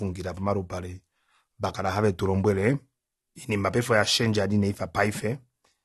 twaxungila pomalupale vakala have tulombwele inima paife oyandja nee paife